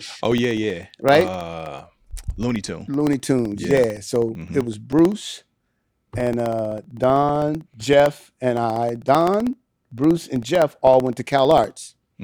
Oh yeah, yeah. Right. Uh, Looney Tunes. Looney Tunes. Yeah. yeah. So mm-hmm. it was Bruce and uh, Don, Jeff, and I. Don, Bruce, and Jeff all went to Cal Arts.